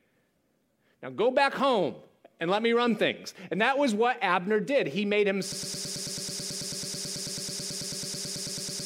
Now go back home and let me run things. And that was what Abner did. He made himself years